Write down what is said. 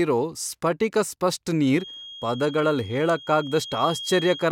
ಸ್ಫಟಿಕ ಸ್ಪಷ್ಟ್ ನೀರ್ ಪದಗಳಲ್ ಹೇಳಕಾಗ್ದಾಸ್ಟ್ ಆಶ್ಚರ್ಯಕರ